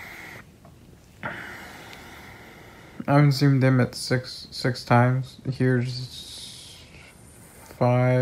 I'm zoomed in at six six times. Here's five,